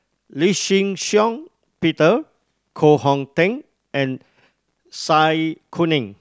Lee Shih Shiong Peter Koh Hong Teng and Zai Kuning